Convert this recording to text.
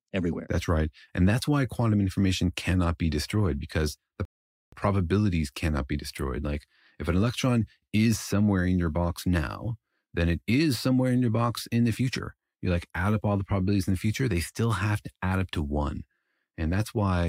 everywhere that's right and that's why quantum information cannot be destroyed because the probabilities cannot be destroyed like if an electron is somewhere in your box now then it is somewhere in your box in the future you like add up all the probabilities in the future they still have to add up to one and that's why